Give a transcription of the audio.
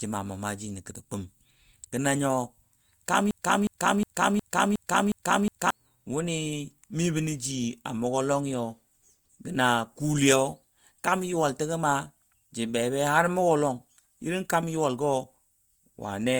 ja mama maaji nə kʊtə kʊm gə nanyo kam wuni mibə ji alɔi ja na mʊgɔ kʊl lliu kam yuwal təgɔ ma ja bebe har mʊgɔ lɔng irin kam yuwal go wane